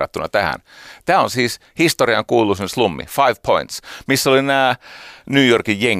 verrattuna tähän. Tämä on siis historian kuuluisin slummi, Five Points, missä oli nämä New Yorkin